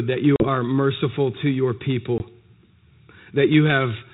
that you are merciful to your people, that you have